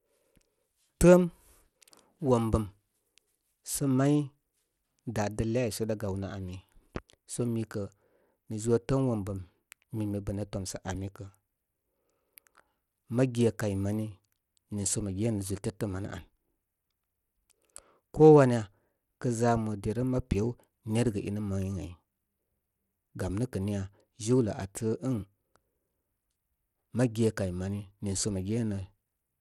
Təəm, wombəm sə may gáwdəle áy sə dá gawnə ani. Sə mi kə mi zo təəm wom bəm nii mi bənə tomsə ani kə. Mə ge kay mani niisə mə genə zúl tétə manə an. Ko wanya kə za mo derə, mə pew nengə inə may ən áy. Gam nə kə miya? Jiwlə aa təə ən mə ge kay mani niisə mə ge nə